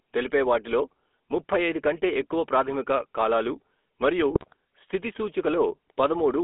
దెలిపేవాటిలోముప్పై ఐదు కంటే ఎక్కువ ప్రాథమిక కాలాలు మరియు స్థితిసూచికలో పదమూడు